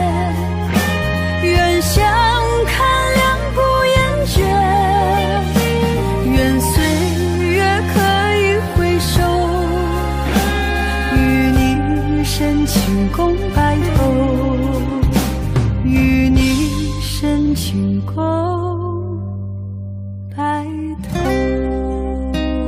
经过。